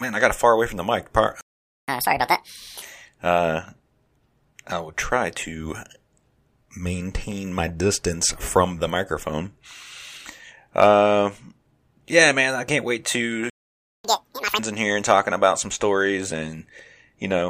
man, I got far away from the mic. Uh, sorry about that. Uh, I will try to maintain my distance from the microphone. Uh, yeah, man, I can't wait to get my friends in here and talking about some stories and, you know,